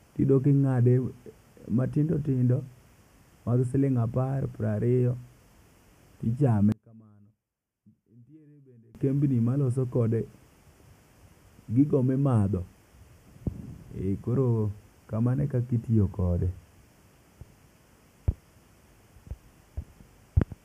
Ti dok ing'ade matindo tindo mag siling apar, pireo ariyo tichame kamano. Nitiere bende kembni maloso kode gigo mimadho. Koro kamano e kaka itiyokode.